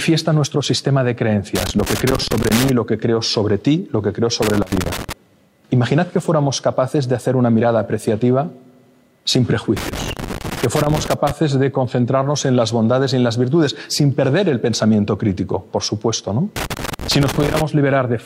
manifiesta nuestro sistema de creencias, lo que creo sobre mí, lo que creo sobre ti, lo que creo sobre la vida. Imaginad que fuéramos capaces de hacer una mirada apreciativa sin prejuicios, que fuéramos capaces de concentrarnos en las bondades y en las virtudes, sin perder el pensamiento crítico, por supuesto, ¿no? Si nos pudiéramos liberar de